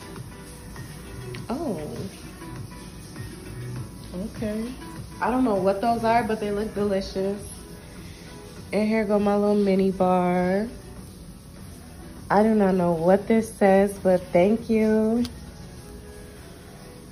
Oh. Okay. I don't know what those are, but they look delicious. And here go my little mini bar. I do not know what this says, but thank you.